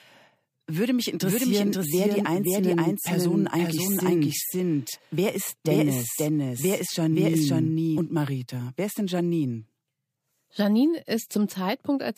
würde mich interessieren, wer die einzelnen Personen eigentlich sind. Wer ist Dennis? Wer ist Janine und Marita? Wer ist denn Janine? Janine ist zum Zeitpunkt, als